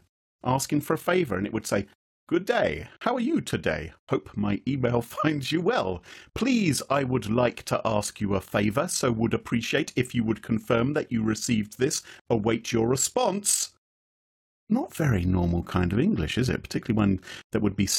asking for a favour, and it would say, Good day. How are you today? Hope my email finds you well. Please, I would like to ask you a favour, so would appreciate if you would confirm that you received this. Await your response. Not very normal kind of English, is it? Particularly one that would be